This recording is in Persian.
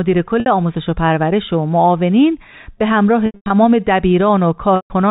مدیر کل آموزش و پرورش و معاونین به همراه تمام دبیران و کارکنان